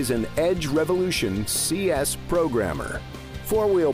is an Edge Revolution CS programmer. Four Wheel